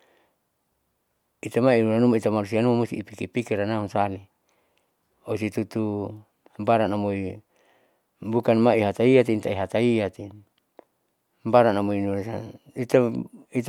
itamai irulanuma itamai iulanuma musti ipikir pikir namsali. ositutu baran amoi bukan maihataiati itai hataiati baran amoi nuhulasan ita ita